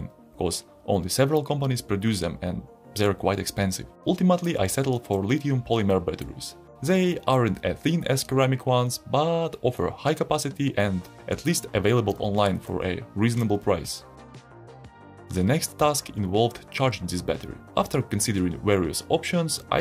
because only several companies produce them and they're quite expensive. Ultimately, I settled for lithium polymer batteries. They aren't as thin as ceramic ones, but offer high capacity and at least available online for a reasonable price. The next task involved charging this battery. After considering various options, I